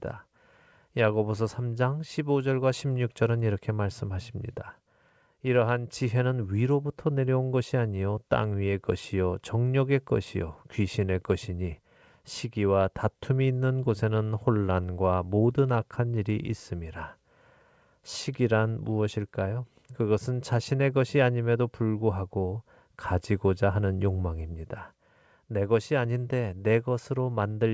야고보서 3장 15절과 16절은 이렇게 말씀하십니다. 이러한 지혜는 위로부터 내려온 것이 아니요 땅 위의 것이요 정력의 것이요 귀신의 것이니 시기와 다툼이 있는 곳에는 혼란과 모든 악한 일이 있음이라. 시기란 무엇일까요? 그것은 자신의 것이 아님에도 불구하고 가지고자 하는 욕망입니다. 내 것이 아닌데 내 것으로 만들려는